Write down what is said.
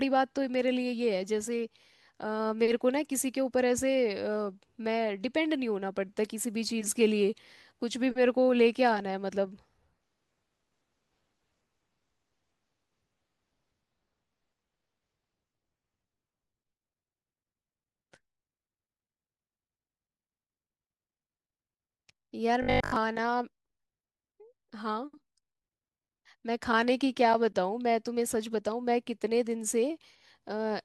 बात तो मेरे लिए ये है जैसे अ, मेरे को ना किसी के ऊपर ऐसे अ, मैं डिपेंड नहीं होना पड़ता किसी भी चीज़ के लिए कुछ भी मेरे को लेके आना है मतलब यार मैं खाना हाँ मैं खाने की क्या बताऊं मैं तुम्हें सच बताऊं मैं कितने दिन से अ,